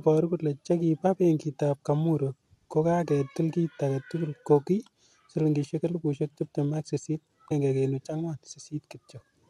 koboru kole chekiba benkita Kamuri ko kaketil kit agetugul ko ki silingisiek Elifusiek Tibtem ak sisit, agenge kenuch angwan sisit kityo.